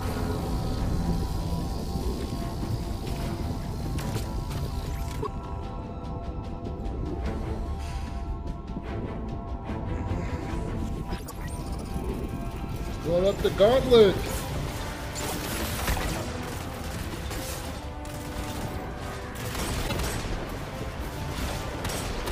the gauntlet.